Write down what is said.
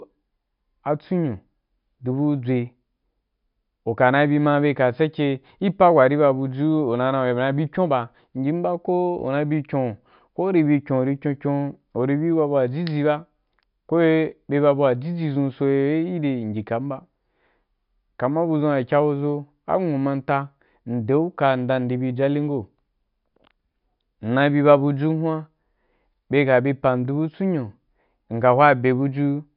atsunyu dubu dʒwe, u cana na bi ma u ka sake, gí park wariba buju ri yo u cana dana’u bi kyon pa n yimba ko unabi ko u ri bi kyon u ri kyon kyon u ri bi u ba buwa jiji ba ko bye ba bu wa jiji zun so yo gi be n yi kamba kaman bu wa kyahozo ami nwu makanta ndo ki uka dan ndi bi jalingo mna bi ba bujun huan bye ka bi pam dubu tsunyu mka hwa bē buju.